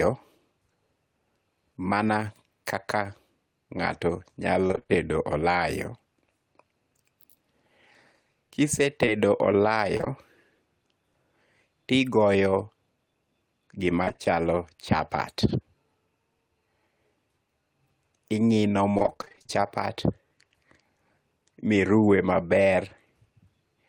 mana kaka nga'to nyalo tedo olayo, kisetedo olayo' tigoyo gimachalo chapat, tingi'no mok chapat miruwe maber